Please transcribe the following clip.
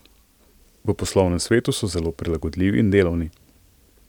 V poslovnem svetu so zelo prilagodljivi in delavni.